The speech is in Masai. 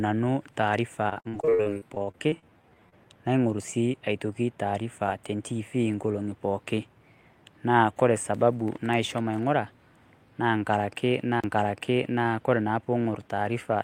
nanu taarifa inkolong'i pooki naing'orr sii aitoki taarifa tentifi nkolong'i pooki. naa kore sababu naisho maing'ura naa nkarake kore naa pung'orr taarifa